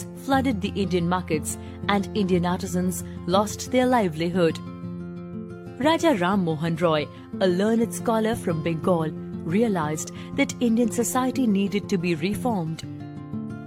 flooded the Indian markets and Indian artisans lost their livelihood. Raja Ram Mohan Roy, a learned scholar from Bengal, realized that Indian society needed to be reformed.